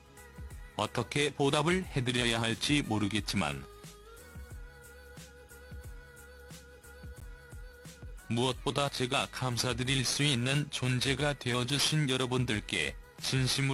어떻게 보답을 해드려야 할지 모르겠지만 무엇보다 제가 감사드릴 수 있는 존재가 되어주신 여러분들께 진심으로